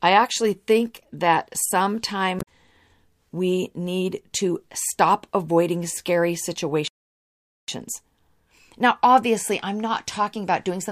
I actually think that sometimes we need to stop avoiding scary situations. Now, obviously, I'm not talking about doing